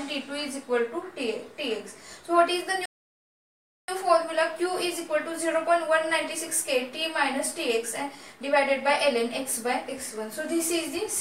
T2 is equal to Tx. So what is the new formula? Q is equal to 0.196 KT minus Tx and divided by ln x by x1. So this is the